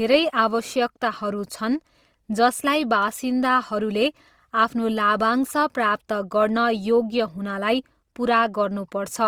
धेरै आवश्यकताहरू छन् जसलाई बासिन्दाहरूले आफ्नो लाभांश प्राप्त गर्न योग्य हुनलाई पुरा गर्नुपर्छ।